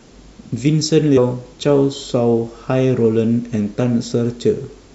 Vincent Leow Chow Sau Hai Roland and Tan Ser Cher